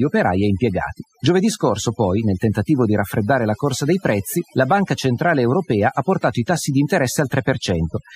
operai e impiegati. Giovedì scorso poi, nel tentativo di raffreddare la corsa dei prezzi, la Banca Centrale Europea ha portato i tassi di interesse al 3%